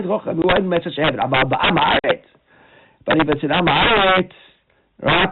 Chochem. He won't make such a habit. But if it's an Amaret, right,